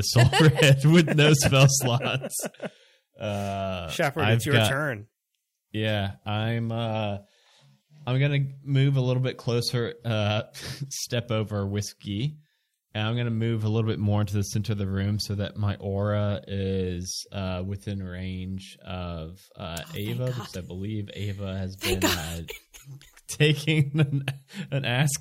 as Soul Red with no spell slots. Uh, Shepherd, it's your got, turn. Yeah, I'm. Uh, I'm gonna move a little bit closer. Uh, step over whiskey and I'm going to move a little bit more into the center of the room so that my aura is uh, within range of uh, oh, Ava, because I believe Ava has thank been uh, taking an, an, ass